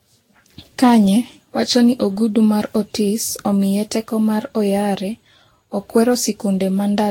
Kanye wacho ni ogudu mar Otis omiye teko mar Oyare, okwero sikunde ma ndalo